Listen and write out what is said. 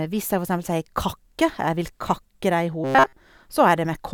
Hvis jeg for eksempel sier kakke, Jeg vil kakke deg i hodet, så er det med